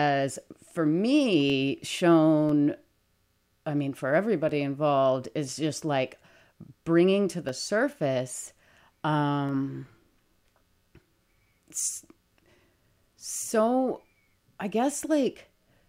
for me shown i mean for everybody involved is just like bringing to the surface um, so i guess like